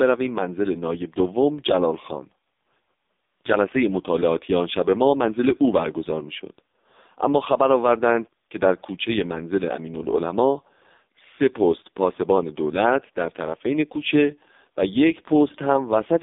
برویم منزل نایب دوم جلال خان جلسه مطالعاتی آن شب ما منزل او برگزار می شد اما خبر آوردند که در کوچه منزل امین العلماء سه پست پاسبان دولت در طرفین کوچه و یک پست هم وسط